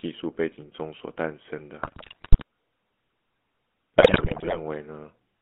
技术背景中所诞生的。安亚明认为呢，